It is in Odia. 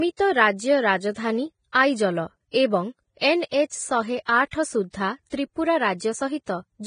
ମାମିତ ରାଜ୍ୟ ରାଜଧାନୀ ଆଇଜଲ ଏବଂ ଏନ୍‌.ଏଚ୍‌. ଶହେଆଠ ସୁଦ୍ଧା ତ୍ରିପୁରା ରାଜ୍ୟ ସହିତ